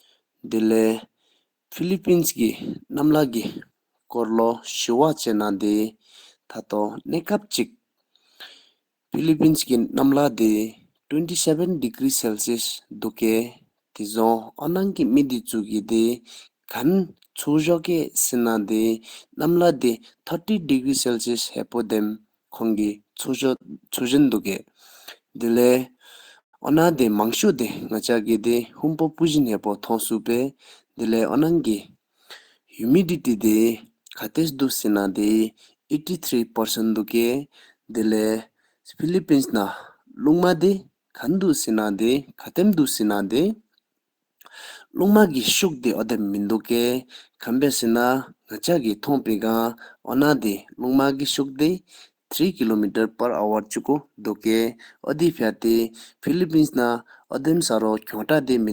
དེ་ལེའི་ ཕི་ལི་པིན་སུའི་ མིང་རེ་ཞུ་ཕྱི་ལོ་བཞི་པའི་ཉི་མ་འདི་ཐ་སྟོད་ནག་པའི་བར་ལུགས་གཅིག་ཡིན། ཕི་ལི་པིན་སུའི་ མིང་རེ་སུམ་ཅུ་རྩ་བདུན་པར་འཁྲུགས་ནས་ཆུ་ལེན་མི་སྦེ་ཅི་ཇེ་གང་། དེ་ལེའི་ཨོ་གནས་སྨོལ་བཞི་ལ། དེའི་ནག་པ་བིས་མི་ཧུམ་པའི་ཧིག་དུ་གཟིམ་ཆོག་གོ་ཕོས། དེ་ལེའི་ ཨོ་ སྣང་རེ་ཐ་སྟོད་ཀྱི་སྟོབས་འདི་དཀྲིས་ན་ཚང་པ་རྣམས་ནས་བརྒྱ་གསུམ་དུ་འདུག། དེ་ལེ ཕི་ལི་པིན་སྨོལ་ཅད་ན་ལུང་བའི་མྱ་ངལ་མེད་པ་རྒྱ་ལག་འདུལ་མ་དང་ལུང་བ་འདུག་མེ་དཔེ་ཡང་མ་མ་དང་བདུད་ཚོགས་ན་འབུལ་གཅིག་བསླ་ཡ་མི་སྣང་འང་སྣང་ལུང་བའི་འདུག།